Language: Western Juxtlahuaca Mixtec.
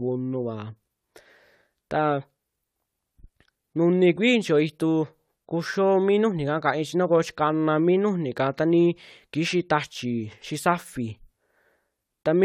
vonuva taa nuni kuiji nixiyo ituu kuxio mi nujunika kain chi nakochi ka'ana mi nujunika ta nii kixii tachi xi'i safi, ta mi